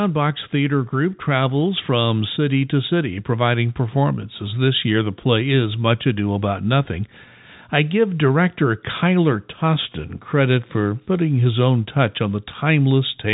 Box Theatre Group travels from city to city providing performances. This year, the play is Much Ado About Nothing. I give director Kyler Tostin credit for putting his own touch on the timeless